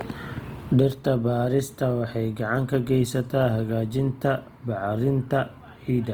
Dhirta beerista waxay gacan ka geysataa hagaajinta bacrinta ciidda.